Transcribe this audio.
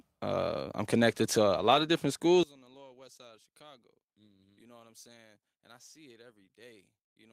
uh, I'm connected to a lot of different schools on the Lower West Side of Chicago. Mm-hmm. You know what I'm saying? And I see it every day. You know what I